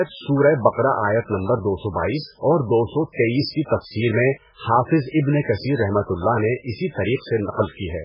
سورۃ بقرہ آیت نمبر دو سو بائیس اور دو سو تیئیس کی تفسیر میں حافظ ابن کثیرؒ نے اسی طریق سے نقل کی ہے۔